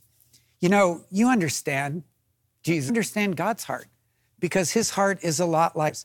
You know, you understand Jesus' understand God's heart because his heart is a lot like ours.